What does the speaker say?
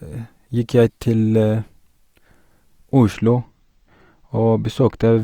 gikk jeg til Oslo og besøkte